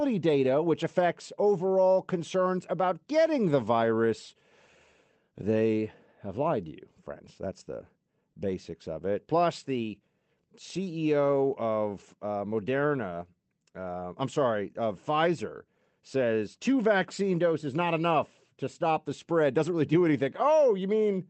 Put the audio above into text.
data, which affects overall concerns about getting the virus. They have lied to you, friends. That's the basics of it. Plus, the CEO of uh, Moderna uh, I'm sorry, of uh, Pfizer says two vaccine doses not enough to stop the spread. Doesn't really do anything. Oh, you mean